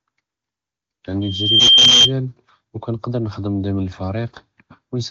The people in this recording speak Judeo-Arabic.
עַנְדִי תַגְ׳רִבַּה פַלְמִגַ׳אל וּמַא תְקְדֶּרְש נְחְ׳דֶם דִמְן פַרִיק، וּנְסַאהֶם